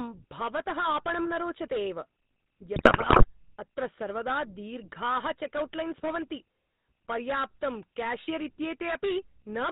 भवतः आपणं न रोचते एव यतः अत्र सर्वदा दीर्घाः चेक्औट्लैन्स् भवन्ति, पर्याप्तं क्याशियर् इत्येते अपि न